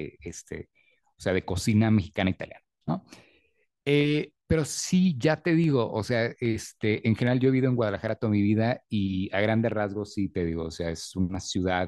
este, o sea, de cocina mexicana e italiana, ¿no? Eh, pero sí, ya te digo, o sea, este, en general yo he vivido en Guadalajara toda mi vida y a grandes rasgos sí te digo, o sea, es una ciudad,